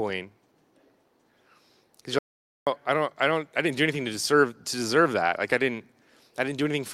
humbling. Because you're don't, I don't, I don't, I didn't do anything to deserve to deserve that. Like I didn't, I didn't do anything for